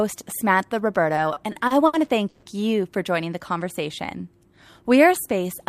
host, Samantha Roberto, and I want to thank you for joining the conversation. We are a space